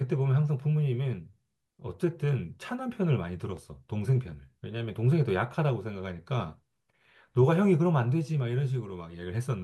그때 보면 항상 부모님은 어쨌든 차남 편을 많이 들었어. 동생 편을. 왜냐면 동생이 더 약하다고 생각하니까 너가 형이 그러면 안 되지 막 이런 식으로 막 얘기를